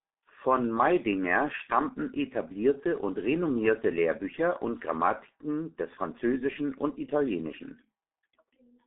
Von Meidinger stammten etablierte und renommierte Lehrbücher und Grammatiken des Französischen und Italienischen.